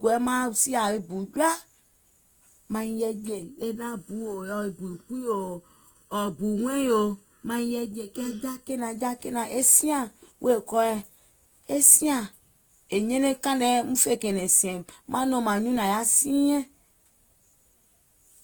maaŋ sìà e bu jɔa, maiŋ yɛɛ jè, e laabuò ɔ̀ɔ̀ bù kuiò, ɔ̀ɔ̀ bù wɛiŋò, maiŋ yɛɛ jè, kɛɛ ja kènaŋ, ja kènaŋ, e siàŋ wèè kɔɔɛ̀, e siàŋ, è nyɛnɛŋ kàìŋ nɛ muŋ fè kɛ̀ɛ̀nɛ̀ŋ sɛ̀ìŋ, maŋ nɔ̀ŋ mààŋ nyùùŋ nàŋ yaà siinyɛŋ.